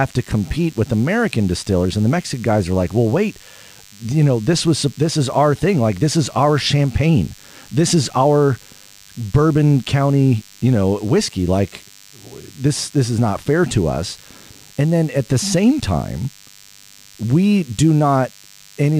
have to compete with American distillers. And the Mexican guys are like, well, wait. You know, this was this is our thing. Like this is our champagne. This is our Bourbon County, you know, whiskey. Like this this is not fair to us. And then at the same time, we do not any